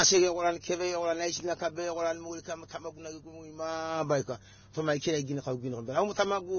mase gegorani keve gegorani aigesina kika bege gorani mogeri kika mot u tamaguna gegu mogeri mabarari kika toma ekiragi ginikau ginikaurini bena au mo tamagu